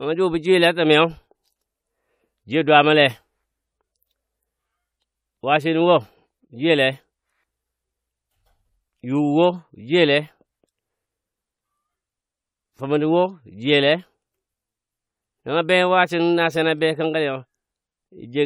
nəngɔ ju bɔ jwiyo le atəmiyo jwiyo dwamɔ le, wasinɔ wo bə jwiyo le, yuu gə wo bə jwiyo le, fəmənwo jwiyo le, nɔngo be wasin nasana be kənkəniyo jə